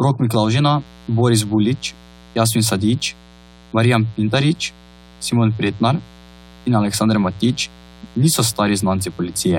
Rok Miklavžina, Boris Bulić, Jasmin Sadić, Marijan Pintarič, Simon Pretnar in Aleksander Matić niso stari znanci policije.